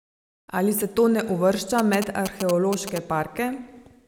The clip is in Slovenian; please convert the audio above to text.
Ali se to ne uvršča med arheološke parke?